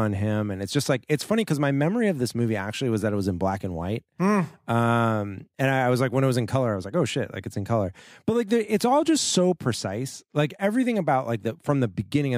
on him, and it's just like it's funny because my memory of this movie actually was that it was in black and white, mm. um, and I, I, was like when it was in color, I was like, oh shit, like it's in color, but like the, it's all just so precise, like everything about like the from the beginning of